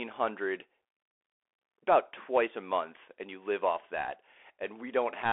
1400 about twice a month and you live off that and we don't